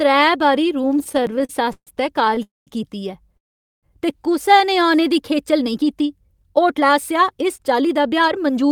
त्रै बारी room service आस्तै काल कीती ऐ, ते कुसै ने औने दी खेचल नेईं कीती! होटलै आसेआ इस चाल्ली दा ब्यहार मंजूर